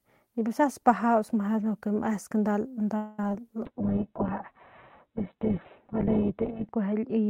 mjau spajaus meje dameusk nda nda laui kueje este baledat kueje liyet